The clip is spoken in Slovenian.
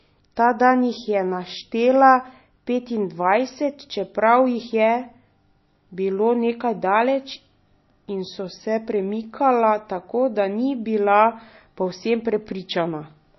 Ta dan jih je naštela petindvajset, čeprav jih je bilo nekaj daleč in so se premikala, tako da ni bila povsem prepričana.